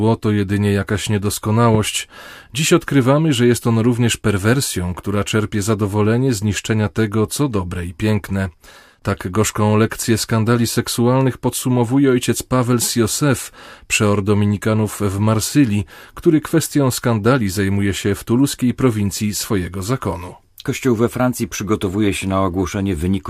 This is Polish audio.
zło to jedynie jakaś niedoskonałość. Dziś odkrywamy, że jest on również perwersją, która czerpie zadowolenie z niszczenia tego, co dobre i piękne. Tak gorzką lekcję skandali seksualnych podsumowuje ojciec Paweł Siosef, przeor dominikanów w Marsylii, który kwestią skandali zajmuje się w tuluskiej prowincji swojego zakonu. Kościół we Francji przygotowuje się na ogłoszenie wyników